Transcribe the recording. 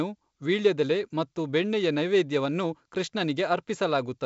ವೀಳ್ಯದೆಲೆ ಮತ್ತು ಬೆಣ್ಣೆಯ ನೈವೇದ್ಯವನ್ನು ಕೃಷ್ಣನಿಗೆ ಅರ್ಪಿಸಲಾಗುತ್ತದೆ.